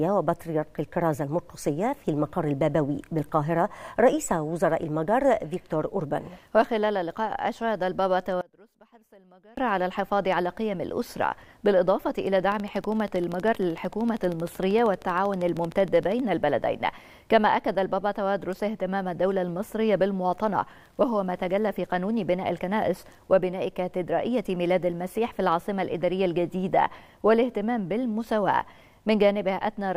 وبطريرك الكرازة المرقصية في المقر البابوي بالقاهرة رئيس وزراء المجر فيكتور أوربان وخلال اللقاء أشاد البابا تودروس بحرص المجر على الحفاظ على قيم الأسرة بالإضافة إلى دعم حكومة المجر للحكومة المصرية والتعاون الممتد بين البلدين كما أكد البابا تودروس اهتمام الدولة المصرية بالمواطنة وهو ما تجلى في قانون بناء الكنائس وبناء كاتدرائية ميلاد المسيح في العاصمة الإدارية الجديدة والاهتمام بالمساواة من جانبه أثنى